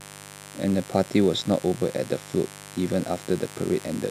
and the party was not over at the float even after the parade ended